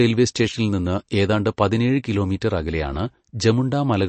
railway സ്റ്റേഷനിൽ നിന്ന് ഏതാണ്ട് പതിനേഴ് കിലോമീറ്റർ അകലെയാണ്, ജമുണ്ടാമലകൾക്കുള്ളിലെ